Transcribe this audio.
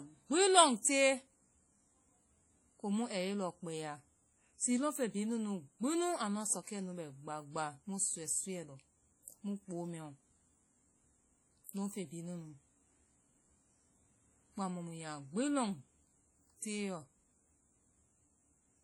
gbi lɔn tee. komu ayɛi lɔ kpɛɛya. zi lɔn fen bhinunu gbinu anua sɔ kɛɛ nu bɛ gba gba mu suyɛ suyɛ lɔ. mu kpoo mɛɛ ɔ lɔn fen bihi nunu, kpaŋ mu muyaa gbi lɔn teeyɔ.